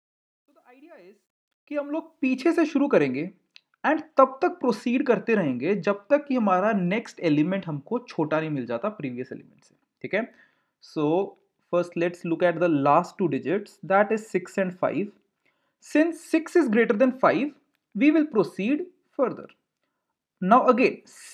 So the idea is कि हम लोग पीछे से शुरू करेंगे एंड तब तक प्रोसीड करते रहेंगे जब तक कि हमारा नेक्स्ट एलिमेंट हमको छोटा नहीं मिल जाता प्रीवियस एलिमेंट से ठीक है So first let's look at the last two digits that is 6 and 5. Since 6 is greater than 5, we will proceed further. Now again